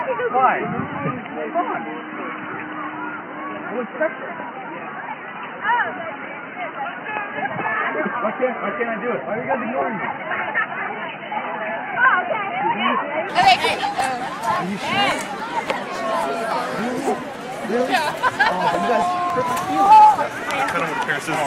Why? Why? Come on. I was special. Why can't, why can't I do it? Why are you guys ignoring me? Oh, okay. Okay, great. Are you sure? Really? really? Oh, you guys hurt my feelings. Cut him with a pair of scissors.